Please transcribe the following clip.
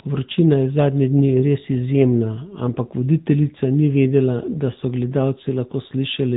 vročina je zadnje dni res izjemna, ampak voditeljica ni vedela, da so gledalci lahko slišali